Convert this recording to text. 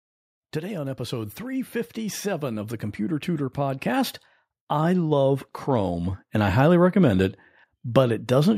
Today, on episode 357 of the Computer Tutor Podcast, I love Chrome and I highly recommend it, but it doesn't